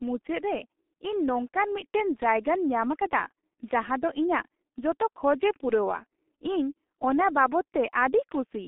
ᱢᱩᱪᱟᱹᱫ ᱨᱮ, ᱤᱧ ᱱᱚᱝᱠᱟᱱ ᱢᱤᱫᱴᱟᱝ ᱡᱟᱭᱜᱟᱧ ᱧᱟᱢᱟᱠᱟᱫᱟ ᱡᱟᱦᱟ ᱫᱚ ᱤᱧᱟᱜ ᱡᱚᱛᱚ ᱠᱷᱚᱡᱮ ᱯᱩᱨᱟᱹᱣᱼᱟ, ᱤᱧ ᱚᱱᱟ ᱵᱟᱵᱚᱛ ᱛᱮ ᱟᱹᱰᱤ ᱠᱷᱩᱥᱤ